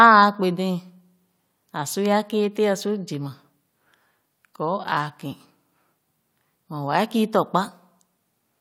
a kpe dee a su ye a kēē teh a su zema kɔ o aakèn mɛ wɛɛ kii tɔ̄kpa